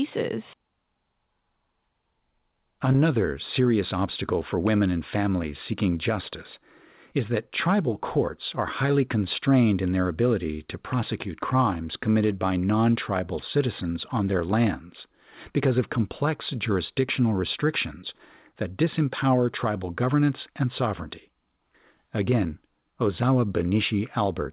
pieces Another serious obstacle for women and families seeking justice is that tribal courts are highly constrained in their ability to prosecute crimes committed by non tribal citizens on their lands because of complex jurisdictional restrictions that disempower tribal governance and sovereignty. Again, Ozawa Bineshi Albert.